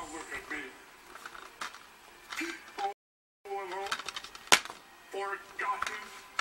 look at me. All alone, forgotten,